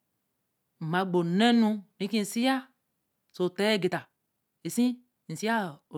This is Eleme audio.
ma gbo o m̃o ne seya õso tta e geta rẽe sie la